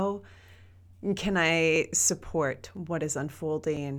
can I support what is unfolding